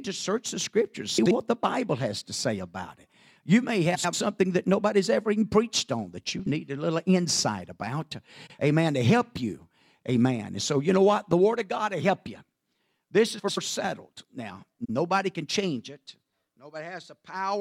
to search the scriptures. See what the Bible has to say about it. You may have something that nobody's ever even preached on that you need a little insight about. Amen. To help you. Amen. And so, you know what? The Word of God will help you. This is for settled. Now, nobody can change it. Nobody has the power,